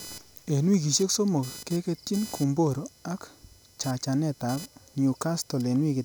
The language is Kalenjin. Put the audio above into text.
'En wikisiek somok, keketyi Gumboro ak chachanet ab New castle en wikitab